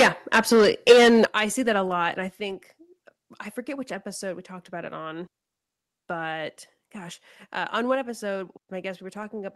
Yeah, absolutely, and I see that a lot, and I think I forget which episode we talked about it on, but gosh, uh, on one episode my guest, we were talking